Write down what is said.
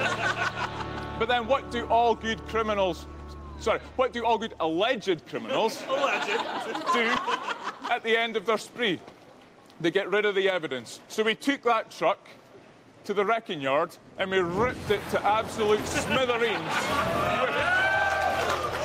but then what do all good criminals... Sorry, what do all good alleged criminals... alleged. ...do at the end of their spree? They get rid of the evidence. So we took that truck to the wrecking yard, and we ripped it to absolute smithereens.